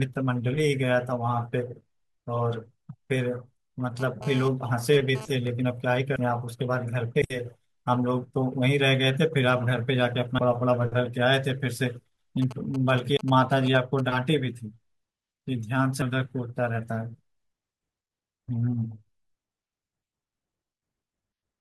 मित्र मंडली ही गया था वहां पे और फिर मतलब काफी लोग हंसे भी थे लेकिन अब क्या ही कर हैं आप उसके बाद घर पे थे हम लोग तो वहीं रह गए थे फिर आप घर पे जाके अपना कपड़ा वपड़ा बदल के आए थे फिर से इन- बल्कि माता जी आपको डांटे भी थी कि ध्यान से उधर कूदता रहता है हम्म